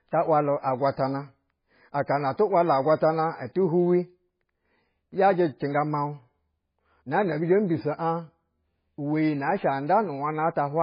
aba watu agwatana, akana atu walu agwatana eti huwi, bizhɛ jɛcɛnga miauŋ nɛɛnɛ ɛbi zhɛ bo mbiso uwɛ iyi nɛ ashɛ anda nu nwana ta